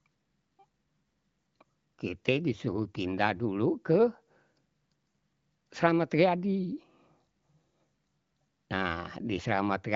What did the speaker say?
kite disuruh pindah dulu ke slamet riyadi, nah di slamet